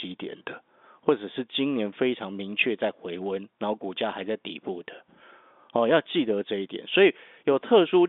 基点的，或者是今年非常明确在回温，然后股价还在底部的。哦，要记得这一点。所以有特殊